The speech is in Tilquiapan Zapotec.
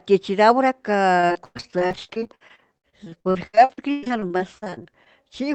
techiraꞌurakaꞌa kosteshki por ejempl kis nanomansan